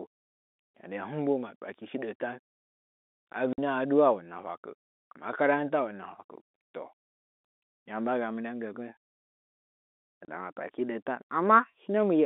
ya nden hɨn bo malpaki hiɗətan avinə adu’a hɨna hwakə ani akarantau hina hʊakə yam mbanga mɨndən gəkin ma matpaki hedənlan amma hɨn